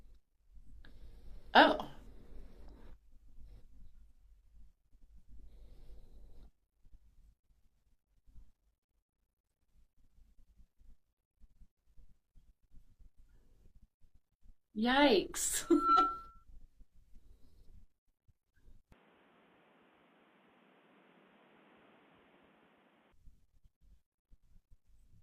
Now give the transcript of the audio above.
Oh, yikes.